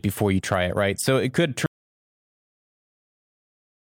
before you try it, right? So it could turn